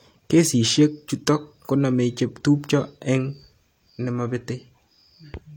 Kesishek chutok koname chetupcho eng xnemapete